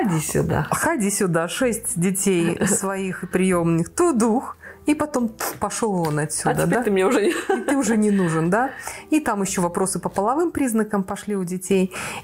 Ходи сюда. Ходи сюда. Шесть детей своих и приемных. Ту дух и потом пошел он отсюда. А да? ты мне уже не... И ты уже не нужен, да? И там еще вопросы по половым признакам пошли у детей.